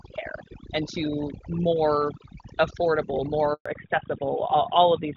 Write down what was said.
care and to more affordable, more accessible, all, all of these